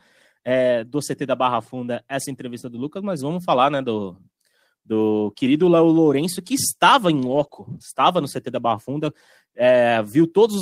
é, do CT da Barra Funda, essa entrevista do Lucas, mas vamos falar, né, do, do querido Léo Lourenço, que estava em loco, estava no CT da Barra Funda, é, viu todos os